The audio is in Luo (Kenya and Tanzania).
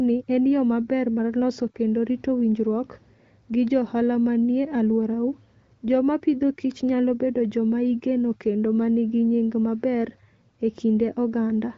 en yo maber mar loso kendo rito winjruok gi johala manie alworau. Joma pidhokich nyalo bedo joma igeno kendo ma nigi nying' maber e kind oganda.